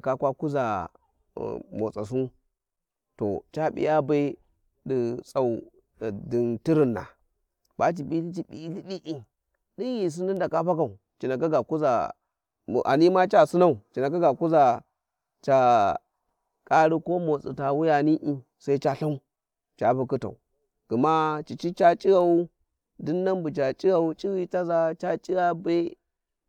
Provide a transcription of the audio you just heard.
ndaka kwa kuza motansu to ca p'inja be di'tsau din tirinna, ba ci bitthi ci p'ryilth d'ìi, dìm ghì smin ndaka fakau ci ndaka gа kuza mo-ghani ghani ma ca sinau ci ndaka ga kuza ca kari ko motsi ta wuyani'i sai ca Ithay ca fukhitan gma cici ca cighau, dinnan buca cighare cighitaza ca cigha be